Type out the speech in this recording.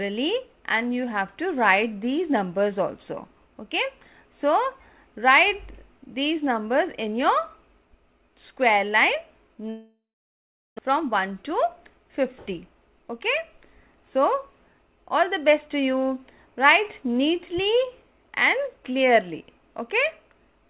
orally and you have to write these numbers also okay so write these numbers in your square line from 1 to 50 okay so all the best to you write neatly and clearly okay